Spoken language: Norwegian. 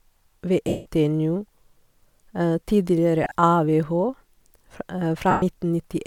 ved NTNU, tidligere AVH, fra fra nitten